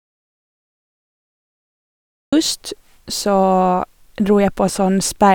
august så dro jeg på sånn